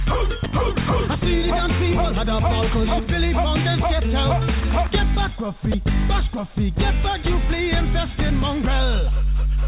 bad up all cause she believe get out. Get back, Ruffy, bash Ruffy, get back, you flea infested mongrel.